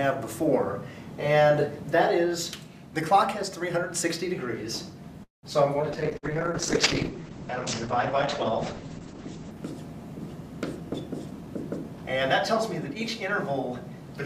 have before, and that is the clock has 360 degrees, so I'm going to take 360 and I'm going to divide by 12. And that tells me that each interval